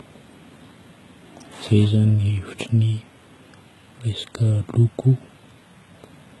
Zay zagny no hevitry ny resaka loko